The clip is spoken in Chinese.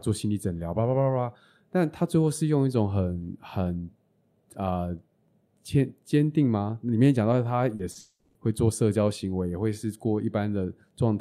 做心理诊疗，叭叭叭叭。但他最后是用一种很很啊坚坚定吗？里面讲到他也是会做社交行为，也会是过一般的状